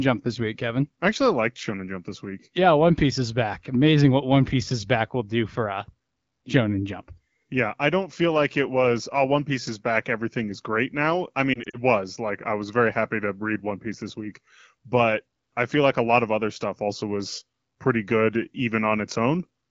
Jump this week, Kevin? I actually liked Shonen Jump this week. Yeah, One Piece is back. Amazing what One Piece is back will do for uh, Shonen Jump. Yeah, I don't feel like it was, oh, One Piece is back, everything is great now. I mean, it was. Like, I was very happy to read One Piece this week, but I feel like a lot of other stuff also was pretty good, even on its own.